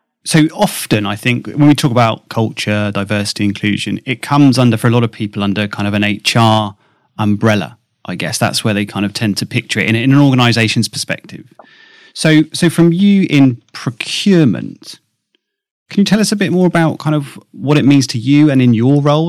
so often I think when we talk about culture, diversity, inclusion, it comes under for a lot of people under kind of an HR umbrella. I guess that's where they kind of tend to picture it in, in an organization's perspective. So, so from you in procurement, can you tell us a bit more about kind of what it means to you and in your role